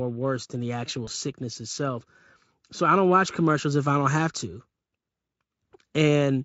worse than the actual sickness itself. So I don't watch commercials if I don't have to. And